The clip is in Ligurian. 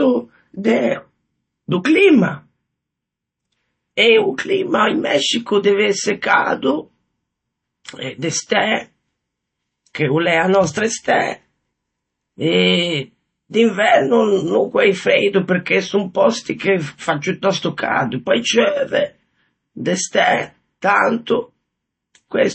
de, do climma? E, o climma in Mescico o dev'ëse cado, de stæ che o l'a nòstra stæ, eee, d'inverno no guæi freido, perché son pòsti che fa ciutosto cado. Pöi ceuve de stæ, tanto, questo